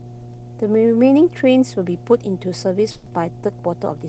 the remaining trains will be put into service by third quarter of